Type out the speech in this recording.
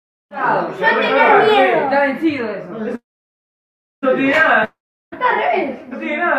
Yo tenía miedo. Está vencido eso. Eso no tiene nada. Está al revés. No tiene nada